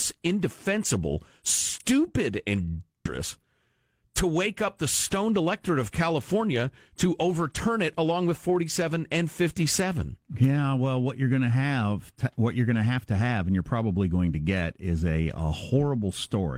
indefensible, stupid, and dangerous to wake up the stoned electorate of California to overturn it along with 47 and 57. Yeah, well, what you're going to have, what you're going to have to have, and you're probably going to get, is a, a horrible story